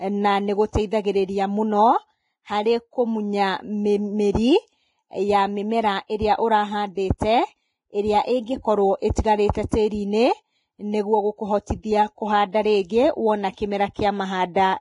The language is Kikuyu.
na nĩgũteithagĩrĩria mũno harĩ kũmunya mĩri ya mĩmera ĩrĩa ũrahandĩte ĩrĩa ĩngĩkorwo ĩtigarĩte tĩrinĩ nĩguo gũkũhotithia kũhanda rĩngĩ wona kĩmera kĩa mahanda